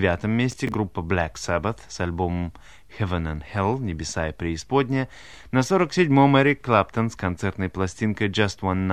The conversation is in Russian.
месте группа Black Sabbath с альбомом Heaven and Hell, Небеса и преисподняя. На 47-м Эрик Клаптон с концертной пластинкой Just One